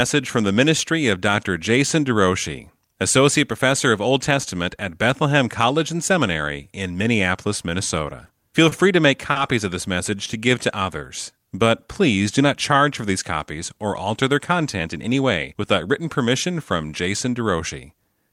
message from the ministry of Dr. Jason DeRouchie, Associate Professor of Old Testament at Bethlehem College and Seminary in Minneapolis, Minnesota. Feel free to make copies of this message to give to others, but please do not charge for these copies or alter their content in any way without written permission from Jason DeRouchie.